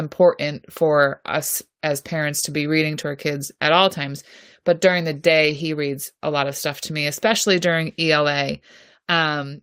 important for us as parents to be reading to our kids at all times. But during the day, he reads a lot of stuff to me, especially during ELA. Um,